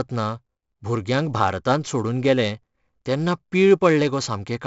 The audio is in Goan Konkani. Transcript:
वतना भुरग्याक भारतांत सोडून गेलें तेन्ना पीळ पडले गो सामके